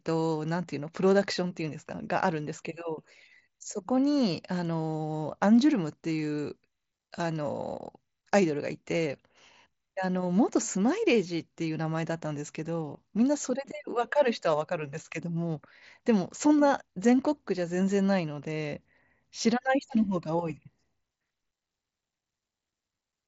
と、なんていうの、プロダクションっていうんですか、があるんですけど、そこに、あのー、アンジュルムっていう、あのー、アイドルがいて、あの、元スマイレージっていう名前だったんですけど、みんなそれで分かる人は分かるんですけども、でも、そんな全国区じゃ全然ないので、知らない人の方が多い。